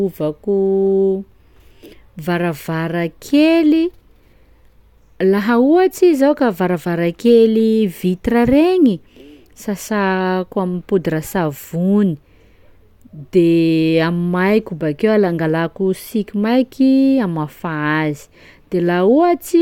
varavarankely: laha ohatsy i zao ka varavarankely vitra regny, sasako amy poudra savony de amaiko bakeo, al- angalako siky maiky amafaha azy, de laha ohatsy